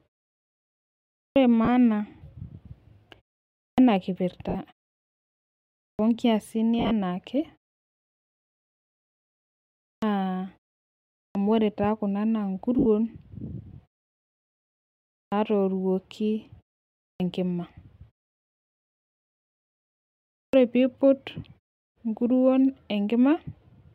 Ore maana ena kipirta too nkiasin ee anaake. amu ore taa Kuna naa nkuruon naatoruoki te nkima. ore pee iput nkuruon enkima.